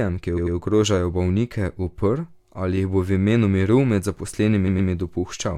ki ogrožajo bolnike, uprl, ali jih bo v imenu miru med zaposlenimi dopuščal?